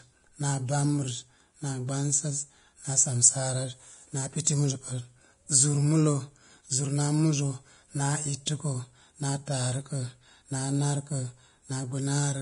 naa bambrəz, naa gbansaz, naa samsaaraz, naa piti muzə paz, zur mulə, zur naa muzə, naa ittəka, naa taarukə, naa narkə, naa gbanaarə,